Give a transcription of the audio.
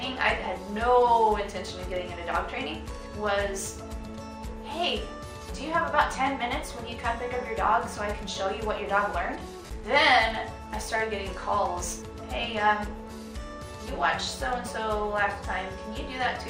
thing, I had no intention of getting into dog training, was, hey, do you have about 10 minutes when you come pick up your dog so I can show you what your dog learned? Then I started getting calls, hey, um, you watched so-and-so last time, can you do that too?